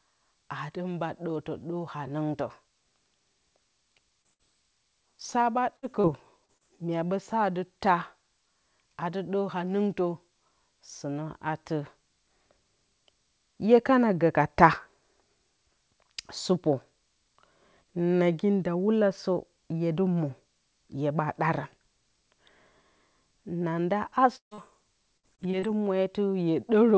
aadɨ mba dǝr hanɨngtǝ saɓa dɨkǝ myeɓa saa taa adɨ dǝr hanɨngtǝ sɨna atɨ hye kana gǝ ka taa sɨpǝ nagi ndǝwulǝ se hye dɨ mo hyeɓa ɗarǝn nanada asǝ hyedɨ mwaa hye dǝrǝ